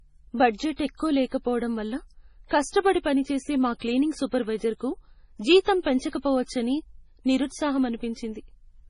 Budget ఎక్కువ లేకపోవటం వల్ల కష్టపడి పనిచేసే మా క్లీనింగ్ సూపర్వైజర్కు జీతం పెంచకపోవచ్చని నిరుత్సాహం అనిపించింది.